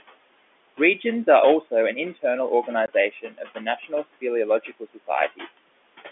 Regions are also an internal organization of the National Speleological Society.